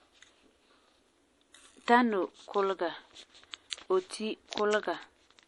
Tano kulega, Boti kulega,